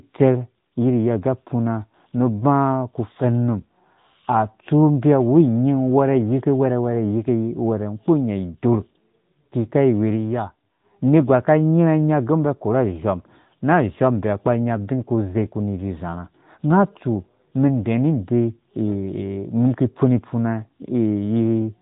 itsɛr iyiryɛ gɛ afuna nu uba kafenum atsu umbi awu nying uwɛrɛ ayike uwɛrɛ uwɛrɛ uwɛrɛ ayike uwɛrɛ kpuuru unya idorh ki kai iwe ri iya anegwar ka ini rha. anya agɛ umbi akorha azhɔm na azhɔm mbi ha mbɔ akpura anya ubin kuze uni iziza rha unga atsu umɛn idɛɛ ni ibee i-i mum iki ifunu ifunu ifuna iyi